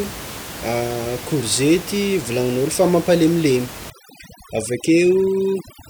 courgette volagnin'olo fa mampalemilemy, avakeo